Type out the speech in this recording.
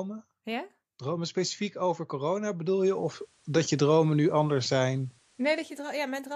Ja? Dromen specifiek over corona bedoel je? Of dat je dromen nu anders zijn? Nee, dat je dromen... Ja, mijn dromen